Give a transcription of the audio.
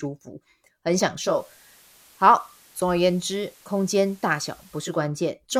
舒服、很享受。好，总而言之，空间大小不是关键，重